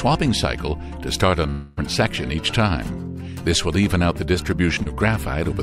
swabbing cycle to start on different section each time. This will even out the distribution of graphite over